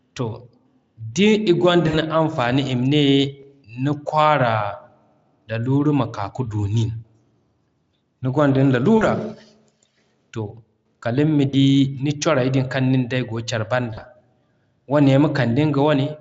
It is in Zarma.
To da i gonda ni anfani ima ne ni kwaara lalura ma k'a ka du nin. Ni gonda lalura, to kaliŋ ma di ni corey din kaŋ nin day goo care banda, wane ma kande nga wane,